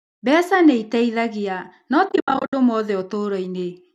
Mbeca nĩ itũteithagia, no ti maũndũ mothe ũtũũro-inĩ.